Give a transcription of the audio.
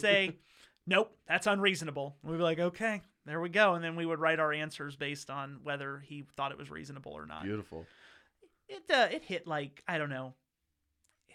say, nope, that's unreasonable. And we'd be like, okay, there we go. And then we would write our answers based on whether he thought it was reasonable or not. Beautiful. It, uh, it hit like, I don't know,